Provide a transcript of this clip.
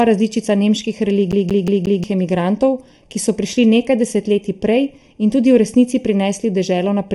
različica nemških religioznih emigrantov, ki so prišli nekaj desetletij prej in tudi v resnici prinesli v deželo